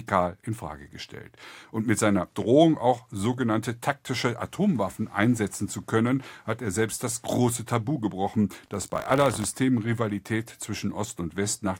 radikal infrage gestellt und mit seiner Drohung auch sogenannte taktische Atomwaffen einsetzen zu können, hat er selbst das große Tabu gebrochen, das bei aller Systemrivalität zwischen Ost und West nach